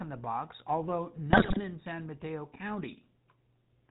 in the Box, although none in San Mateo County.